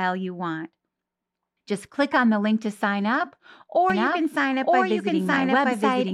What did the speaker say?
you want. Just click on the link to sign up, or you can sign up by visiting my website,